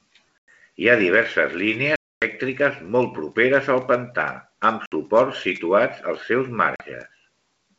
Hi ha diverses línies elèctriques molt properes al pantà, amb suports situats als seus marges.